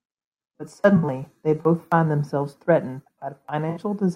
But suddenly they both find themselves threatened by financial